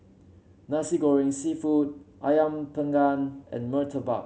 Nasi Goreng seafood ayam panggang and murtabak